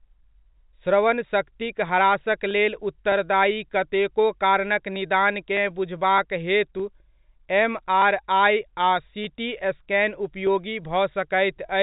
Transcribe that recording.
श्रवण शक्तिक ह्रासक लेल उत्तरदायी कतेको कारणक निदानकेँ बुझबाक हेतु एमआरआइ आ सीटी स्कैन उपयोगी भऽ सकैत